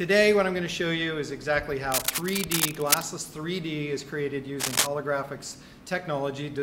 today what I'm going to show you is exactly how 3D, glassless 3D is created using holographics technology